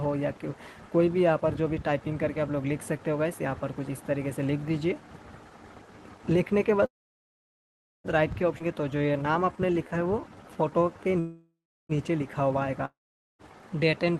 हो या कोई भी यहाँ पर जो भी टाइपिंग करके आप लोग लिख सकते हो गैस यहाँ पर कुछ इस तरीके से लिख दीजिए लिखने के बाद राइट के ऑप्शन तो जो ये नाम आपने लिखा है वो फ़ोटो के नीचे लिखा हुआ आएगा डेट एंड